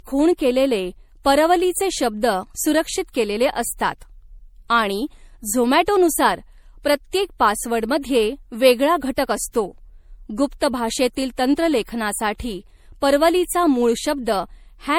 खूण केलेले परवलीचे शब्द सुरक्षित केलेले असतात आणि झोमॅटोनुसार, प्रत्येक पासवर्डमध्ये वेगळा घटक असतो, गुप्त भाषेतील तंत्रलेखनासाठी, परवलीचा मूळ शब्द